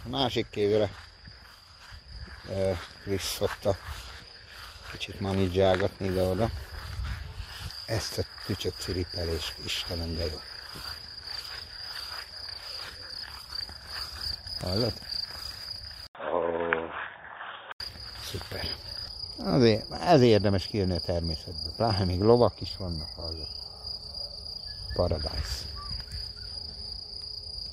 a másik kézre Visszotta. kicsit manidzságatni ide-oda. Ezt a tücsök ciripelés, Istenem, de jó. Hallod? Oh szuper. Azért, ez érdemes kijönni a természetbe. Pláne még lovak is vannak az a paradise.